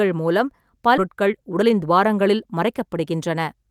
மூலம், பல பொருட்கள் உடலின் துவாரங்களில் மறைக்கப்படுகின்றன.